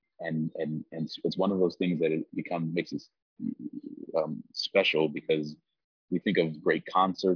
And, and, and it's one of those things that it becomes makes it um, special because we think of great concerts,